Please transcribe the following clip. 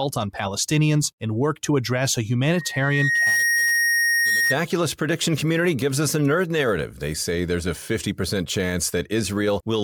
on Palestinians and work to address a humanitarian cataclysm. The Metaculus prediction community gives us a nerd narrative. They say there's a 50% chance that Israel will